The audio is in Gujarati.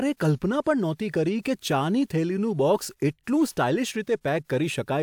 ક્યારેય કલ્પના પણ નહોતી કરી કે ચાની થેલીનું બૉક્સ એટલું સ્ટાઇલિશ રીતે પેક કરી શકાય